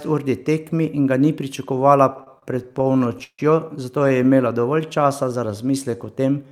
tekmi in ga ni pričakovala pred polnočjo, zato je imela dovolj časa za razmislek o tem,